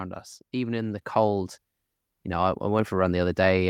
us, even in the cold. You know, I, I went for a run the other day